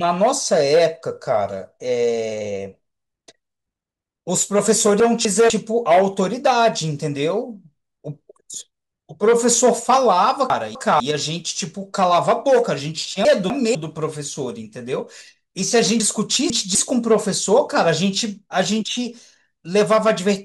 nossa época, cara, é. Os professores eram tipo a autoridade, entendeu? O, o professor falava, cara, e a gente tipo calava a boca, a gente tinha medo do professor, entendeu? E se a gente discutisse com o professor, cara, a gente a gente levava advertência,